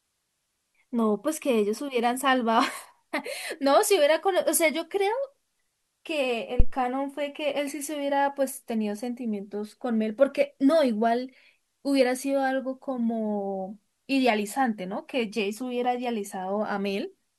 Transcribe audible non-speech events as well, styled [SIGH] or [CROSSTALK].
No, pues que ellos hubieran salvado. [LAUGHS] No, si hubiera cono- o sea, yo creo que el canon fue que él sí se hubiera pues tenido sentimientos con Mel, porque no, igual hubiera sido algo como idealizante, ¿no? Que Jace hubiera idealizado a Mel